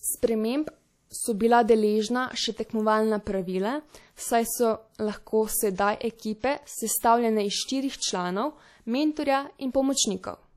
Sprememb so bila deležna še tekmovalna pravila, saj so lahko sedaj ekipe sestavljene iz štirih članov, mentorja in pomočnikov.